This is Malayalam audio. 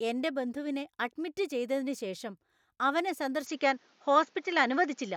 എന്‍റെ ബന്ധുവിനെ അഡ്മിറ്റ് ചെയ്തതിന് ശേഷം അവനെ സന്ദർശിക്കാൻ ഹോസ്പിറ്റല്‍ അനുവദിച്ചില്ല.